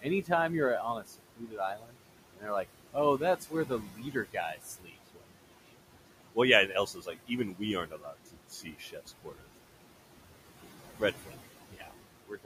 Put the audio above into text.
Anytime you're on a secluded island and they're like, "Oh, that's where the leader guy sleeps," you're like, "Shit." Well, yeah, and Elsa's like, even we aren't allowed to see chef's quarters. Like, red flag. Yeah, we're